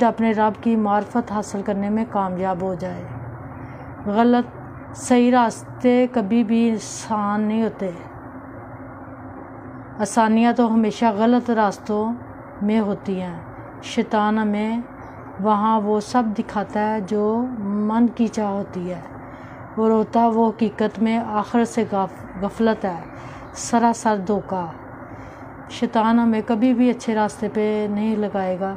अपने रब की मार्फत हासिल करने में कामयाब हो जाए गलत सही रास्ते कभी भी आसान नहीं होते आसानियाँ तो हमेशा गलत रास्तों में होती हैं शैतान हमें वहाँ वो सब दिखाता है जो मन की चाह होती है और होता वो हकीकत में आखिर से गफलत है सरासर धोखा शैतान हमें कभी भी अच्छे रास्ते पे नहीं लगाएगा